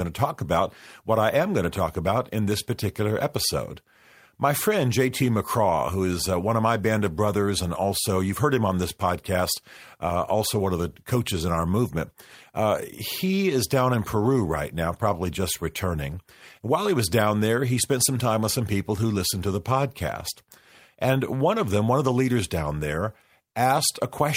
going to talk about what I am going to talk about in this particular episode. My friend JT McCraw, who is uh, one of my band of brothers, and also you've heard him on this podcast, uh, also one of the coaches in our movement, uh, he is down in Peru right now, probably just returning. while he was down there, he spent some time with some people who listened to the podcast. And one of them, one of the leaders down there, asked a